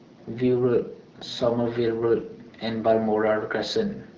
View Road Sommerville Road and Balmoral Crescent